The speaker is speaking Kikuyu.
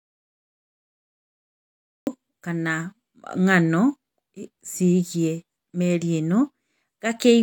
kana ng'ano cigiĩ meri ĩno. Ngakĩigua